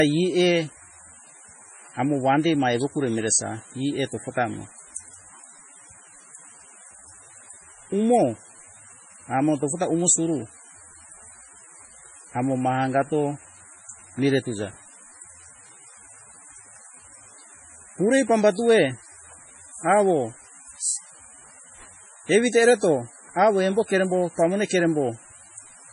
ie amo wan dei ma evekure miresa e eto tofo ta amo umo amo tofo ta umo susu amo mangato mire tuza pure pambatue awo evi derato awo embo kerembo pamone kerembo